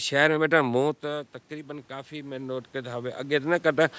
شہر میں بیٹھا رہو۔